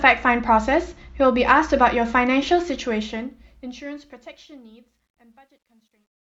fact find process you will be asked about your financial situation insurance protection needs and budget constraints